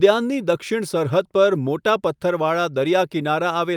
ઉદ્યાનની દક્ષિણ સરહદ પર મોટા પથ્થરવાળા દરિયા કિનારા આવેલા